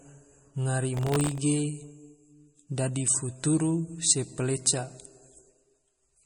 garamoi ge, dadi futuru se paleca